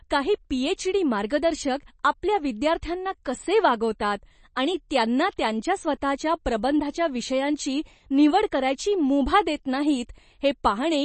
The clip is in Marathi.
काही पी.एच.डी. मार्गदर्शक आपल्या विद्यार्थ्यांना कसे वागवतात आणि त्यांना त्यांच्या स्वतःच्या प्रबंधाच्या विषयांची निवड करायची मुभा देत नाहीत हे पाहणे